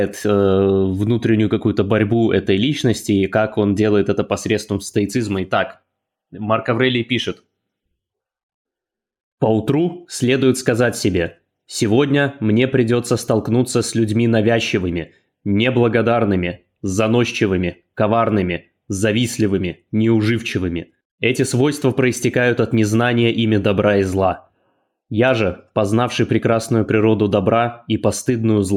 э, внутреннюю какую-то борьбу этой личности и как он делает это посредством стоицизма. Итак, Марк Аврелий пишет. «Поутру следует сказать себе, Сегодня мне придется столкнуться с людьми навязчивыми, неблагодарными, заносчивыми, коварными, завистливыми, неуживчивыми. Эти свойства проистекают от незнания ими добра и зла. Я же, познавший прекрасную природу добра и постыдную